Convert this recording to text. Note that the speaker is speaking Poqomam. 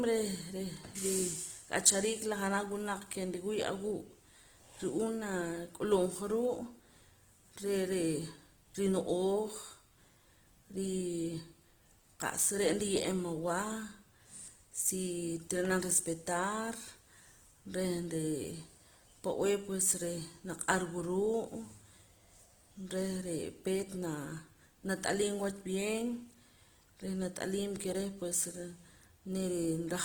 reh reh rik'achariik la janaj wunaq ke nriwii' awuu' ru'uum naak'ulub' ja ruu' re're' rino'ooj rii qa'sa re' nriye'em awah si tiri'nam repetar reh ree' pab'ee pues reh naq'ar wa ruu' reh ree' peet na nat'aliim wach bien reh nat'aliim ke reh pues niri